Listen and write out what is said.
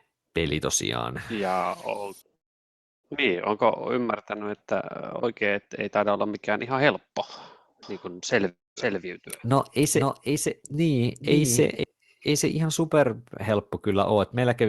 peli tosiaan. Ja niin, onko ymmärtänyt, että oikein että ei taida olla mikään ihan helppo niin kuin selviytyä? No ei se, niin, ei se, ei se ihan superhelppo kyllä ole. Että meillä